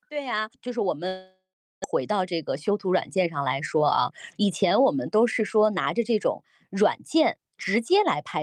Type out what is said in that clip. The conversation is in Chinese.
对呀，就是我们回到这个修图软件上来说啊，以前我们都是说拿着这种软件直接来拍